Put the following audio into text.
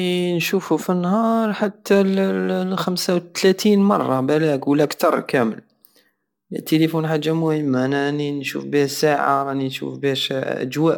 تاعي نشوفو فالنهار حتى للخمسة وتلاتين مرة بلاك ولا كتر كامل التيليفون حاجة مهمة انا نشوف بيه الساعة وراني نشوف بيه أجواء